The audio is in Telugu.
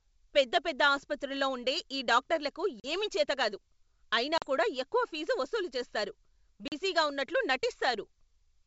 పెద్ద పెద్ద ఆసుపత్రుల్లో ఉండే ఈ డాక్టర్లకు ఏమీ చేతకాదు, అయినా కూడా ఎక్కువ ఫీజు వసూలు చేస్తారు, బిజీగా ఉన్నట్లు నటిస్తారు.